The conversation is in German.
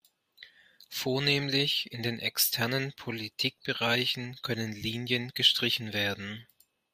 Vornehmlich in den externen Politikbereichen können Linien gestrichen werden.